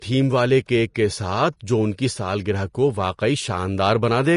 theme والے cake کے ساتھ جو ان کی سالگرہ کو واقعی شاندار بنا دے